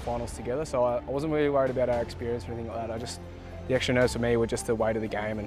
finals together so I, wasn't really worried about our experience or anything like that. I just, the extra nerves for me were just the weight of the game and,